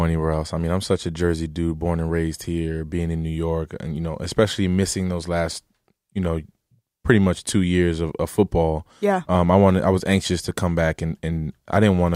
anywhere else. I mean, I'm such a Jersey dude, born and raised here, being in New York, and you know, especially missing those last, you know, pretty much two years of, of football. Yeah. Um, I wanted I was anxious to come back and, and I didn't want